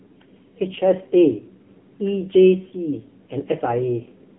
H S A E J C and S I A